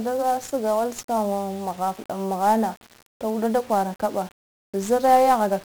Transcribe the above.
da sgawala tska an muhana wuɗa da kwaraka ɓa zire yahga